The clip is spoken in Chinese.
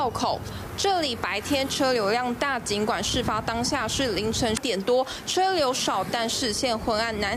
口。这里白天车流量大，尽管事发当下是凌晨点多，车流少，但视线昏暗，男